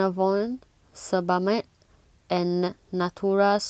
Enervon Sebamed and Na Natura